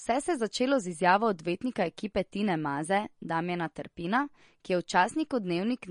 Vse se je začelo z izjavo odvetnika ekipe Tine Maze Damijana Terpina, ki je v časniku Dnevnik